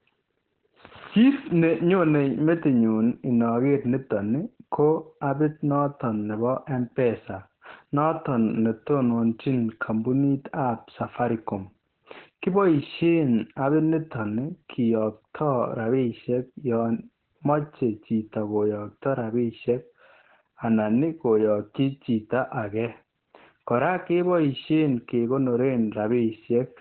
Kit nenyone metinyu iniker niton ii ko apit noton nebo M_pesa noton netonjin kampunitab Safaricom, kiboisien apiniton kiyokto rabisiek yon moche chito koyokto rabisiek anan ii koyokchi chito ake rabisiek, koraa keboisien kokonoren rabisiek